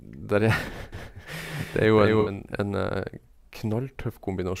der e det er jo en en knalltøff kombinasjon.